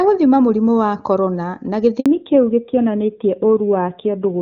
gũthima mũrimũ wa Korona na gĩthĩmi kĩu gĩtionanĩtie ũrũ wakĩo